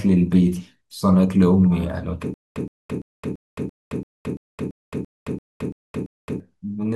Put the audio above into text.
البيتي خصوصا أكل أمي يعني وكده بالنسبة